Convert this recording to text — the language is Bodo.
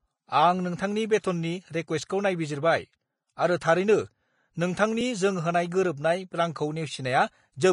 आं नोंथांनि बेथननि रिक्वेस्टखौ नायबिजिरबाय, आरो थारैनो, नोंथांनि जों होनाय गोरोबनाय रांखौ नेवसिनाया